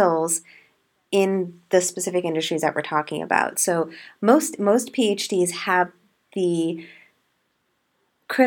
skills in the specific industries that we're talking about. So most most PhDs have the